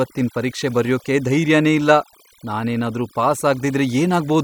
ಇವತ್ತಿನ್ ಪರೀಕ್ಷೆ ಬರ್ಯೋಕೆ ಧೈರ್ಯನೇ ಇಲ್ಲ. ನಾನೇನಾದ್ರೂ ಪಾಸ್ ಆಗ್ದಿದ್ರೆ ಏನಾಗ್ಬೋದು?